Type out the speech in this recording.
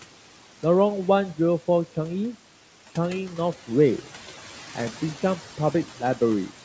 Lorong one zero four Changi Changi North Way and Bishan Public Library